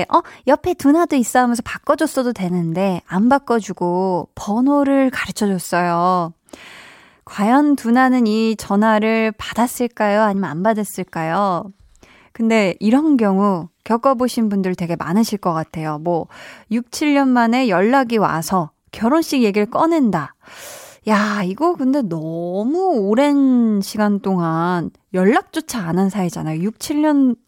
어, 옆에 두나도 있어 하면서 바꿔줬어도 되는데, 안 바꿔주고 번호를 가르쳐 줬어요. 과연 두나는 이 전화를 받았을까요? 아니면 안 받았을까요? 근데 이런 경우 겪어보신 분들 되게 많으실 것 같아요. 뭐, 6, 7년 만에 연락이 와서 결혼식 얘기를 꺼낸다. 야, 이거 근데 너무 오랜 시간 동안 연락조차 안 한 사이잖아요. 6, 7년